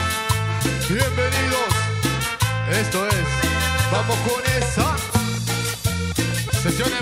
Esto es. Vamos con esa. Sesión en